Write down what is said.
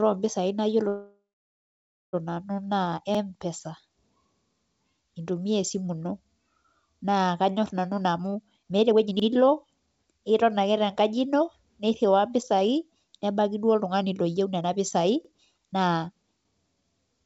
ompisaai nayiolo nanu naa Mpesa intumia esimu ino naa kanyorr nanu ina amu meeta ewueji nilo aiton ake tenkaji ino nirriwaa mpisaai nebaiki duoo oltung'ani loyieu nena pisaai naa